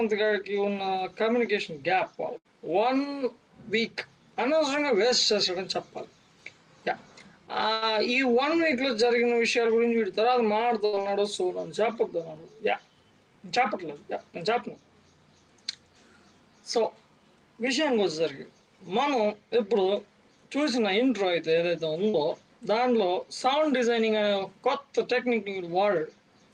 గారికి ఉన్న communication gap one week అనవసరంగా వేస్ట్ చేస్తాడని చెప్పాలి యా ఈ వన్ వీక్లో జరిగిన విషయాల గురించి వీడి తర్వాత మాట్లాడుతా అన్నాడు సో నన్ను చెప్పొద్దు అన్నాడు యా చెప్పట్లేదు యా నేను చెప్పను సో విషయానికి వచ్చేసరికి మనం ఇప్పుడు చూసిన ఇంట్రో అయితే ఏదైతే ఉందో దానిలో సౌండ్ డిజైనింగ్ అనే కొత్త టెక్నిక్ వాడాడు